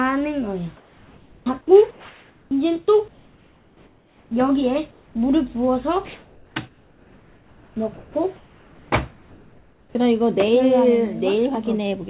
가는 거예요. 닫고 이젠 또 여기에 물을 부어서 넣고 그럼 이거 내일 내일 네, 네, 네. 어. 확인해